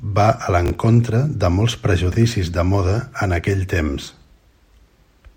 va a l'encontre de molts prejudicis de moda en aquell temps.